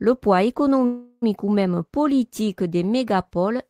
le poids économique ou même politique des mégapoles